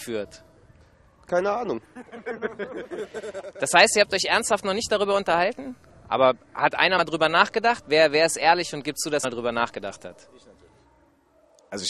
geführt? Keine Ahnung. Das heißt, ihr habt euch ernsthaft noch nicht darüber unterhalten? Aber hat einer mal drüber nachgedacht? Wer, wer ist ehrlich und gibt zu, dass mal drüber nachgedacht hat? Ich also ich